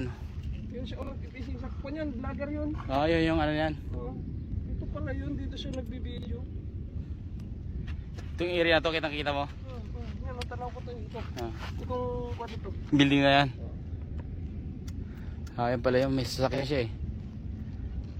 Yun siya oh, nagpipishing sa kanya, vlogger yun. Oh, yun yung ano yan. Oo. Oh, ito pala yun, dito siya nagbibideo. Itong area na to, kitang kita mo? Hmm, hmm. Yan, natanaw ko to eh. ito. Ah. Itong kwad ito. Building na yan. Ah, yan pala yung may sasakyan siya eh.